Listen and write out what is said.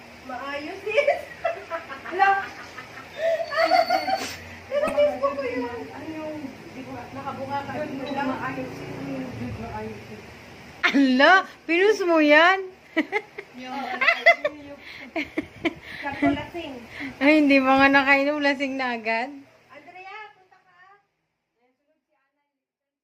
Maayos is. Hello. Pero Facebook ko yun. Ano yung nakabuka ka? Jude na maayos is. Jude maayos is. Ala, pinus mo yan? Yung lasing. Ay, hindi mga nakainom, lasing na agad. Andrea, punta ka. Ayan, sunod si Annalie. Si